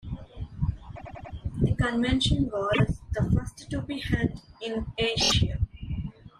The convention was the first to be held in Asia.